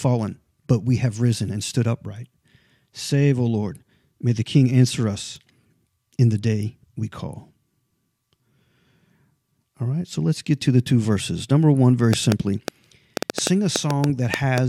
fallen, but we have risen and stood upright. Save, O Lord. May the King answer us in the day we call. All right, so let's get to the two verses. Number one, very simply, Sing a song that has